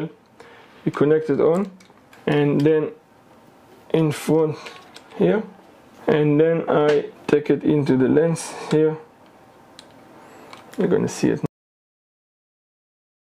you connect it on and then in front here and then I take it into the lens here you're gonna see it